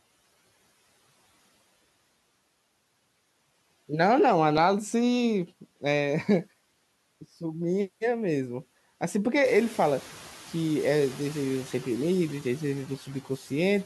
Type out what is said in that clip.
Não, não, análise. é, Sumia mesmo. Assim, porque ele fala que é desejos reprimidos, desejos do subconsciente,